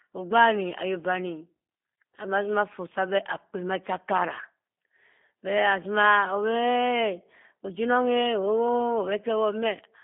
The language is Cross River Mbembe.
Ogbe wani ayok bani amah zima forr sabeh akpe macha akara. Beh azima ogbe